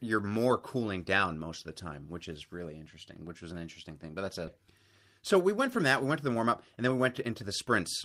you're more cooling down most of the time which is really interesting which was an interesting thing but that's a, so we went from that we went to the warm up and then we went to, into the sprints